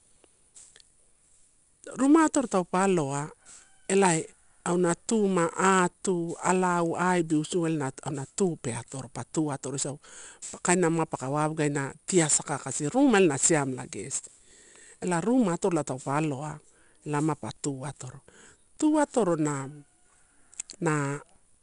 Ruma atoro taupaa aloa elae auna tu ma atu ala adu salna atu atoro, pa tuatoro isau. Pa kaina ma paka wagan tiasaka kaisi ruma na siamela gesi. Elruma atorola taupe aloa la mapa tuatoro. Tu atoro na,